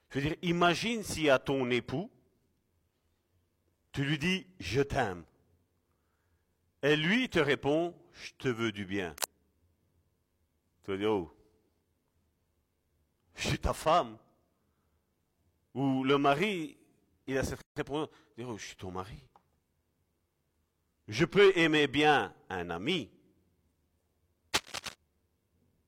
Je veux dire, imagine si à ton époux, tu lui dis je t'aime. Et lui te répond je te veux du bien. Tu vas dire oh, je suis ta femme. Ou le mari, il a cette réponse oh, je suis ton mari. Je peux aimer bien un ami,